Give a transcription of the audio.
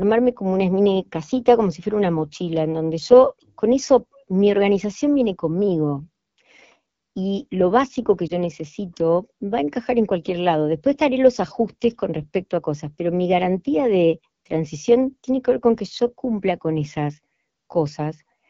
armarme como una mini casita, como si fuera una mochila, en donde yo, con eso, mi organización viene conmigo. Y lo básico que yo necesito va a encajar en cualquier lado. Después haré los ajustes con respecto a cosas, pero mi garantía de transición tiene que ver con que yo cumpla con esas cosas,